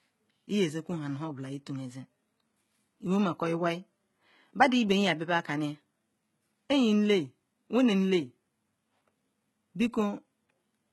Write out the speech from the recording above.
iwene badon iben ya bia bo han en yinla wenen la bikom